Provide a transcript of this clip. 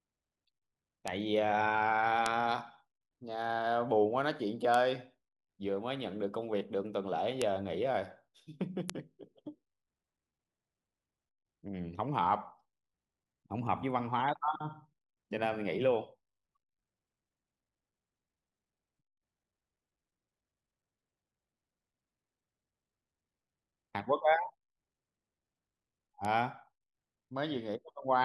Tại vì à, nhà buồn quá nói chuyện chơi. Vừa mới nhận được công việc được một tuần lễ giờ nghỉ rồi. Ừ, không hợp, không hợp với văn hóa đó. Cho nên mình nghỉ luôn. Hàn Quốc á, à, mới vừa nghỉ hôm